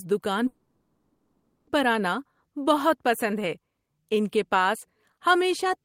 دکان پر آنا بہت پسند ہے۔ ان کے پاس ہمیشہ